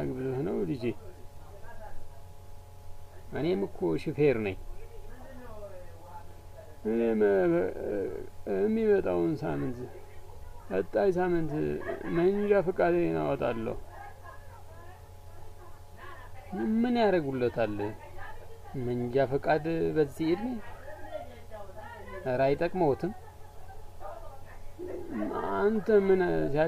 አግብተህ ነው ልጄ? እኔም እኮ ሽፌር ነኝ። እኔም የሚመጣውን ሳምንት ቀጣይ ሳምንት መንጃ ፈቃዴን አወጣለሁ። ምን ያደርጉለታል? መንጃ ፈቃድ በዚህ እድሜ ኧረ አይጠቅመውትም። አንተ ምን